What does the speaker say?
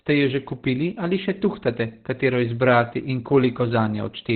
Ste jo že kupili ali še tuhtate, katero izbrati in koliko zanjo